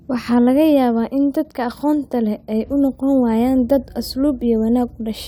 maxaa laga yaabaa in dadka aqoonta leh ay u noqon waayaan dad asluub ​​iyo wanaag u dhashay